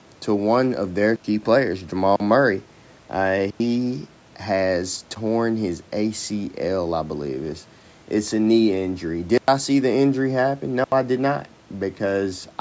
to one of their key players, Jamal Murray. Uh, he has torn his ACL, I believe. It's, it's a knee injury. Did I see the injury happen? No, I did not because